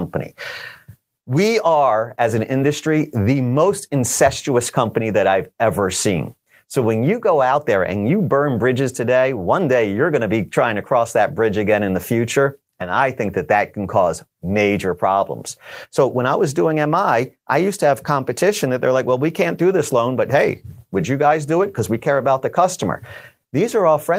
company. We are, as an industry, the most incestuous company that I've ever seen. So when you go out there and you burn bridges today, one day you're going to be trying to cross that bridge again in the future. And I think that that can cause major problems. So when I was doing MI, I used to have competition that they're like, well, we can't do this loan, but hey, would you guys do it? Because we care about the customer. These are all friends